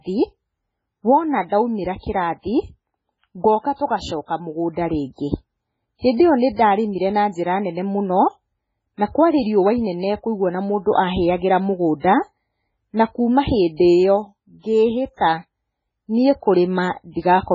wona ndaumĩra kĩrathi, ngoka tũgacoka mũgũnda rĩngĩ. Hĩndĩ ĩyo nĩ ndarĩmire na njĩra nene mũno, na kwarĩ riũa inene mũno kwoguo na mũndũ ahĩagĩra mũgũnda, na kuuma hĩndĩ ĩyo ngĩĩhĩta niĩ kũrĩma ndigakorwo